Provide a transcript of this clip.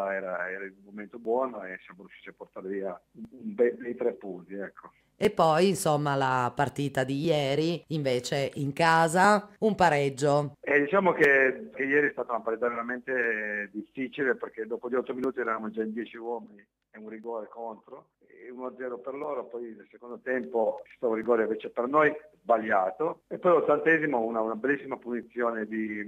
era, era in un momento buono e siamo riusciti a portare via un bei, bei tre punti. Ecco. E poi insomma la partita di ieri invece in casa un pareggio. E eh, diciamo che, che ieri è stata una partita veramente difficile perché dopo gli 8 minuti eravamo già in 10 uomini è un rigore contro, 1-0 per loro, poi nel secondo tempo è stato un rigore invece per noi sbagliato e poi all'ottantesimo una, una bellissima punizione di,